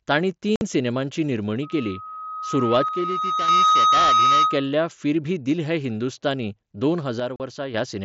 तांणी तीन सिनेमांची निर्मणी केली, सुरवात केली ती तांणी स्वता अभिनय केल्ल्या फिर भी दिल है हिंदुस्तानी, दोन हजार वर्सा ह्या